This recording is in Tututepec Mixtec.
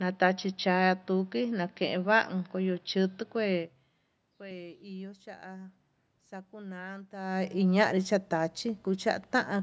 nachati chatuu nduki yakien va'a chutu kue kue iho chaá xakuñanda iñanri xakuachi chatan